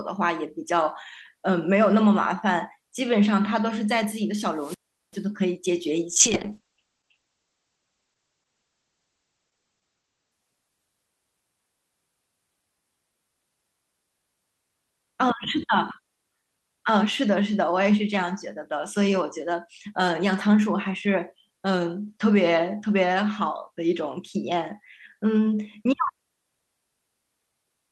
的话也比较，呃，没有那么麻烦，基本上它都是在自己的小都可以解决一切。嗯，是的，嗯，是的，是的，我也是这样觉得的，所以我觉得，呃，养仓鼠还是，嗯、特别特别好的一种体验。嗯，